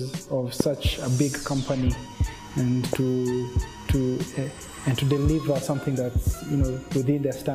of such a big company and to to uh, and to deliver something that's you know within their